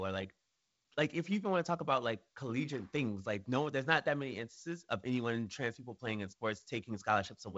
or like like if you even want to talk about like collegiate things, like no, there's not that many instances of anyone trans people playing in sports taking scholarships away